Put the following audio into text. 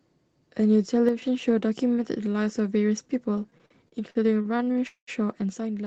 a new television show documented the lives of various people including Runme Shaw and Sang glow Utama